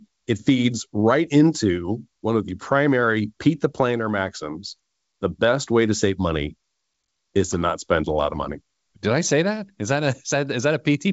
it feeds right into one of the primary Pete the Planner maxims: the best way to save money is to not spend a lot of money. Did I say that? Is that a is that, is that a PTP